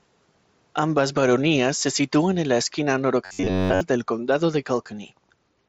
Ambas baronías se sitúan en la esquina noroccidental del Condado de Kilkenny.